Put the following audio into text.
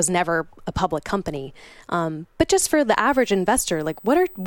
was never a public company, um, but just for the average investor, like what are one